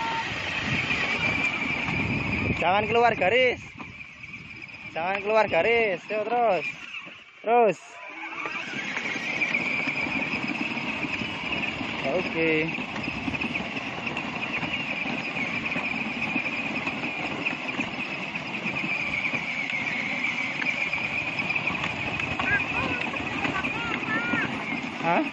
Jangan keluar garis jangan keluar garis yuk terus terus ya, oke okay. Hah?